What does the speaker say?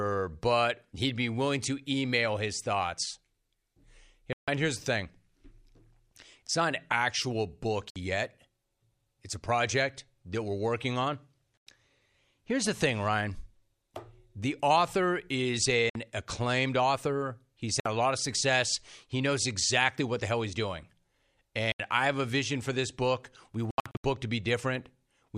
but he'd be willing to email his thoughts. Hey, Ryan, here's the thing it's not an actual book yet, it's a project that we're working on. Here's the thing, Ryan. The author is an acclaimed author. He's had a lot of success. He knows exactly what the hell he's doing. And I have a vision for this book. We want the book to be different. We